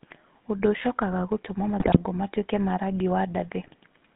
Ũndũ ũcokaga gũtũma mathangũ matuĩke ma rangi wa ndathi